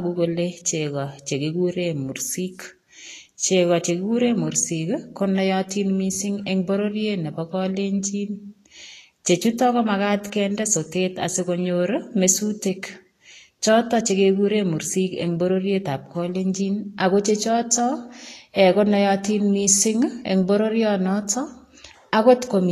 kole cheko chekigure mursik. Cheko chekigure mursik konootin mising eng bororiet nebo kalenjin. Chechutok komakat kende sotet asikonyor mesutek. Chotok chekegure mursik eng bororietab kalenjin. Akochechotok, konootin mising eng bororionotok, akot komito